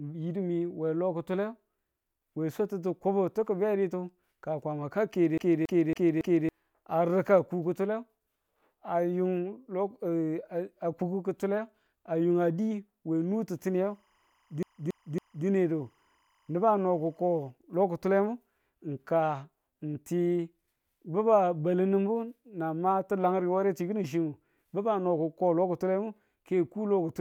miyedu mi we lo kutule, we swatutu kobotu ki̱ bedutu, ka kwama ka kade a rika ku kutulen a yung lo a kuku kutule a yung a di we nu ti̱ttiniye dine do nubu a no ki̱ ko lo kutulemu. ng ka ng ti nubu a balemmubu, na ma ti̱lanritu ware ti ki̱nin chiyu bubbu a no ki̱ko lokutulemu ke a ko lo